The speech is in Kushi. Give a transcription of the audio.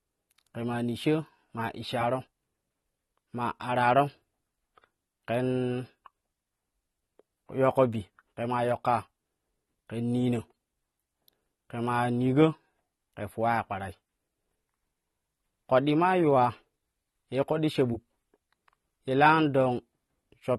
ke maa nishsha maa ishshara maa araro yokko bi, ke maa yokka ken nina ke maa niga ke fuwa ya kparai. Ƙoɗɗi maa yuwa yee ƙoɗɗi sha buk ye la na dong